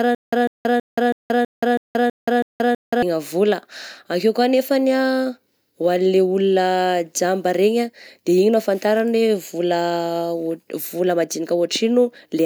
tegna vola, akeo koa nefany ah hoan'le olona jamba regny ah de igny no hafantaragny hoe vola oh-majinika ohatrino le